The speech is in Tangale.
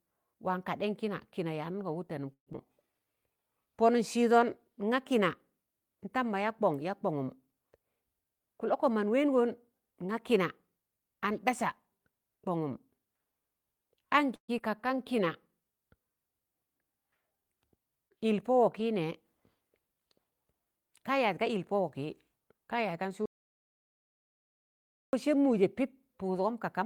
wan kadẹyịn kịna kịna yadụngọ wụtẹnụm pọn n'sịịdọn nga kịna ntam mọ ya kọṇ ya kọṇụm. Kụlọkọm mọn wẹẹngọn kịna an ɗasa kọṇụm, ankị kak kan kịna ịl pọ wọọkịị nẹẹ ka yaaz ga ịl pọ wọọkịị, ka yaaz gan sụụd sẹb mụụjị jẹ pịp pụụdgọm ka kam.